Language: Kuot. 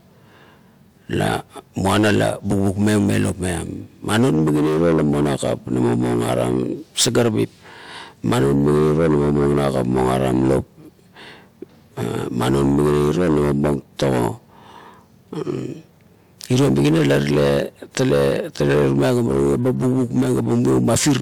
la muana la bukbukmeng me lop maiam, man non migana iro la muo nakap, ia na mo muong aram sagarabit, ma non migana iro la na mo mueng aram lop, man non migana iro la no mo muong tago, iro migana la tale-tale kan tume agamarung, eba bukbukmeng ga ba afirmeng